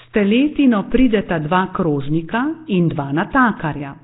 S teletino prideta dva krožnika in dva natakarja.